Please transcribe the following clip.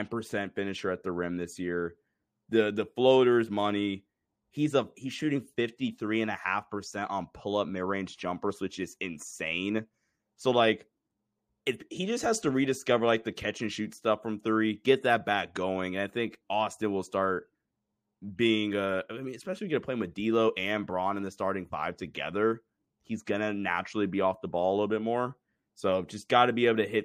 finisher at the rim this year. The the floaters money. He's a he's shooting 53 and a half percent on pull-up mid-range jumpers, which is insane. So like it, he just has to rediscover like the catch and shoot stuff from three, get that back going. And I think Austin will start being a, I mean, especially gonna play with D'Lo and Bron in the starting five together, he's gonna naturally be off the ball a little bit more. So just got to be able to hit